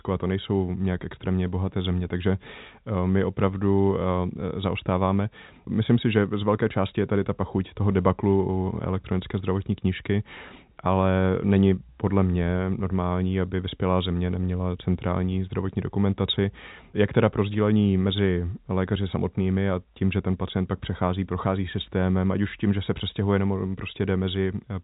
a to nejsou nějak extrémně bohaté země, takže eh, my opravdu eh, eh, zaostáváme. Myslím si, že z velké části je tady ta pachuť toho debaklu u elektronické zdravotní knížky ale není podle mě normální, aby vyspělá země neměla centrální zdravotní dokumentaci. Jak teda pro sdílení mezi lékaři samotnými a tím, že ten pacient pak přechází, prochází systémem, ať už tím, že se přestěhuje nebo prostě jde mezi eh,